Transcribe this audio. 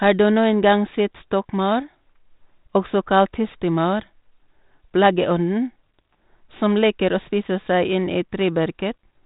Har du noen gang sett stokkmaur, også kalt hestemaur, plageånden som liker å spise seg inn i treverket?